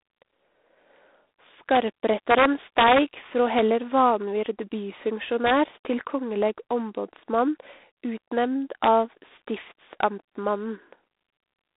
Skarprettaren steig frå heller vanvyrd byfunksjonær til kongeleg ombodsmann, utnemnd av stiftsamtmannen.